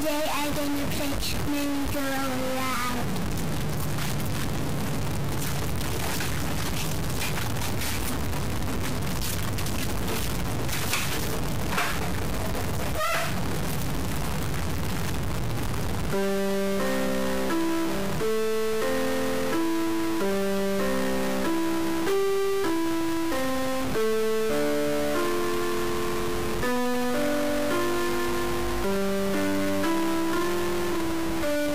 Today I'm gonna play Merry Go round